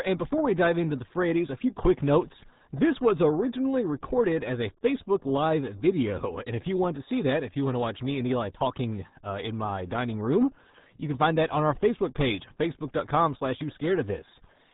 and before we dive into the Fradies, a few quick notes. This was originally recorded as a Facebook Live video, and if you want to see that, if you want to watch me and Eli talking uh, in my dining room, you can find that on our Facebook page, facebook.com slash you scared of this,